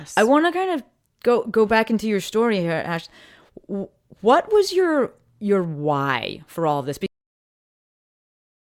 I want to kind of go go back into your story here, Ash what was your your why for all of this?